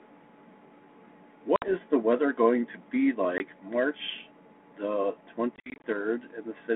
What is th weather going to be like mar. the twenty-third in the